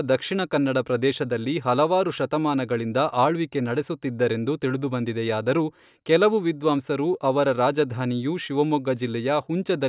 ದಕ್ಷಿಣ ಕನ್ನಡ ಪ್ರದೇಶದಲ್ಲಿ ಹಲವಾರು ಶತಮಾನಗಳಿಂದ ಆಳ್ವಿಕೆ ನಡೆಸುತ್ತಿದ್ದರೆಂದು ತಿಳಿದುಬಂದಿದೆಯಾದರೂ, ಕೆಲವು ವಿದ್ವಾಂಸರು ಅವರ ರಾಜಧಾನಿಯು ಶಿವಮೊಗ್ಗ ಜಿಲ್ಲೆಯ ಹುಂಚದಲ್ಲಿತ್ತು